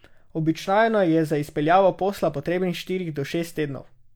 Običajno je za izpeljavo posla potrebnih štiri do šest tednov.